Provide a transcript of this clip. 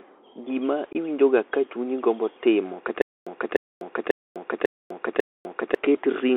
gima iwinjoga ka chunyi gombo timo kata aket